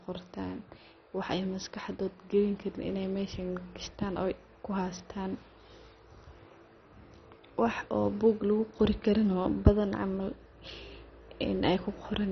bartan tas ad ay muhim utahay , sidas darted waxaa muhim ah in sifican .Wax bug laguqori karin in ay